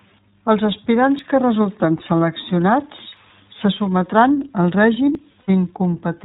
Els aspirants que resulten seleccionats se sotmetran al règim d'incompatibilitats